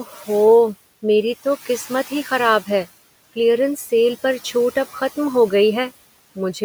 ओहो! मेरी तो किस्मत ही खराब है। क्लीयरेंस सेल पर छूट अब खत्म हो गई है। मुझे